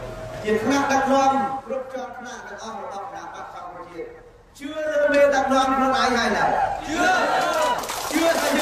ជាថ្នាក់ដឹកនាំគ្រប់ជាន់ថ្នាក់ទាំងអស់របស់គណៈបកកម្ពុជាជឿ các đoàn không ai hay là chưa chưa thấy